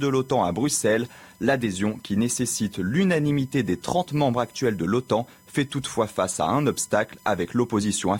de l'OTAN à Bruxelles. L'adhésion, qui nécessite l'unanimité des 30 membres actuels de l'OTAN, fait toutefois face à un obstacle avec l'opposition